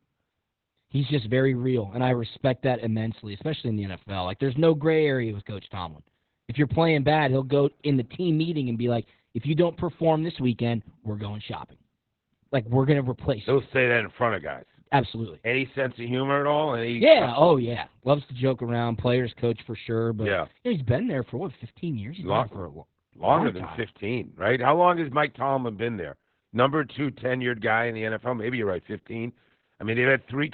He's just very real, and I respect that immensely, especially in the NFL. Like, there's no gray area with Coach Tomlin. If you're playing bad, he'll go in the team meeting and be like, if you don't perform this weekend, we're going shopping. Like, we're going to replace he will you. say that in front of guys. Absolutely. Any sense of humor at all? Any? Yeah. Uh, oh, yeah. Loves to joke around. Players coach for sure. But yeah. you know, he's been there for what, 15 years? He's Long, been there for a Longer long than 15, right? How long has Mike Tomlin been there? number two tenured guy in the NFL. Maybe you're right, 15. I mean, they've had three